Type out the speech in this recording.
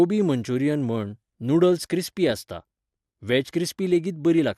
Gobi Manchurian म्हण, noodles crispy आसता. Veg crispy लेगीत बरी